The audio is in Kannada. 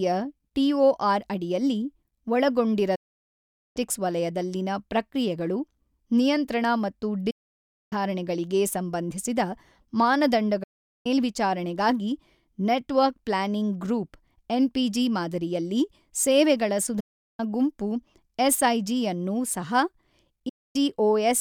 ಟಿಒಆರ್ ಅಡಿಯಲ್ಲಿ ಒಳಗೊಂಡಿರದ ಲಾಜಿಸ್ಟಿಕ್ಸ್ ವಲಯದಲ್ಲಿನ ಪ್ರಕ್ರಿಯೆಗಳು, ನಿಯಂತ್ರಣ ಮತ್ತು ಸುಧಾರಣೆಗಳಿಗೆ ಸಂಬಂಧಿಸಿದ ಮಾನದಂಡಗಳ ಮೇಲ್ವಿಚಾರಣೆಗಾಗಿ ನೆಟ್ವರ್ಕ್ ಪ್ಲಾನಿಂಗ್ ಗ್ರೂಪ್ ಎನ್ಪಿಜಿ ಮಾದರಿಯಲ್ಲಿ ಸೇವೆಗಳ ಗುಂಪು ಎಸ್ಐಜಿ ಅನ್ನು ಸಹ ಇಜಿಒಎಸ್